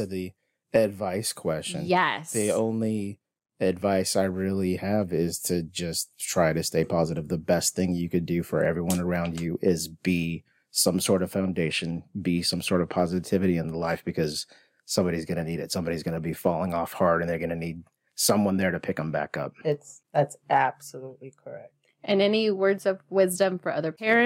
the advice question, yes, the only advice I really have is to just try to stay positive. The best thing you could do for everyone around you is be some sort of foundation, be some sort of positivity in the life because somebody's going to need it. Somebody's going to be falling off hard and they're going to need someone there to pick them back up. It's that's absolutely correct. And any words of wisdom for other parents